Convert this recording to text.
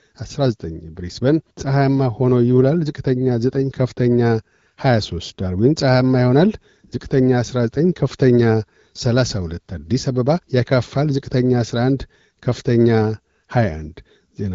19 ብሪስበን ፀሐያማ ሆኖ ይውላል። ዝቅተኛ 9 ከፍተኛ 23 ዳርዊን ፀሐያማ ይሆናል። ዝቅተኛ 19 ከፍተኛ 32 አዲስ አበባ ያካፋል። ዝቅተኛ 11 ከፍተኛ 21